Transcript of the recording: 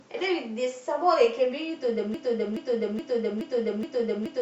and then we they some more they can bring you to the middle